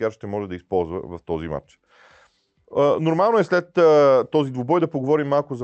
ще може да използва в този матч. Нормално е след този двубой да поговорим малко за